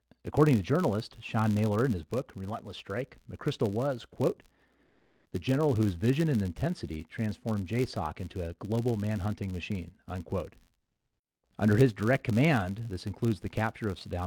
According to journalist Sean Naylor in his book, Relentless Strike, McChrystal was, quote, the general whose vision and intensity transformed JSOC into a global manhunting machine, unquote. Under his direct command, this includes the capture of Saddam